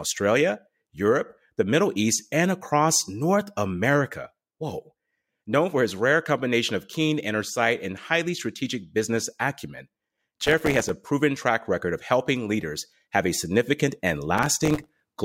Australia, Europe, the Middle East, and across North America. Whoa known for his rare combination of keen inner sight and highly strategic business acumen. Jeffrey has a proven track record of helping leaders have a significant and lasting